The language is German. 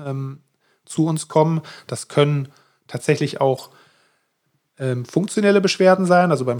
ähm, zu uns kommen. Das können tatsächlich auch ähm, funktionelle Beschwerden sein. Also beim